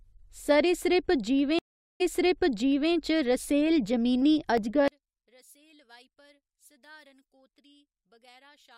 सरीसृप जीवें च रसेल जमीनी अजगर, रसेल वाइपर, सधारण कोतरी, बगैरा